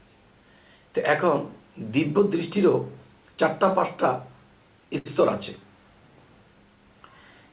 তো এখন দিব্য দৃষ্টিরও চারটা পাঁচটা স্তর আছে